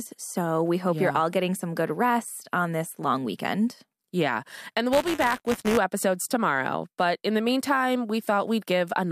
So we hope yeah. you're all getting some good rest on this long weekend. Yeah. And we'll be back with new episodes tomorrow. But in the meantime, we thought we'd give